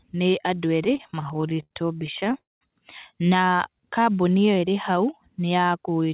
nĩ andũ erĩ mahũrĩtwo mbica na kambuni ĩo ĩrĩ hau nĩ ya gwĩtia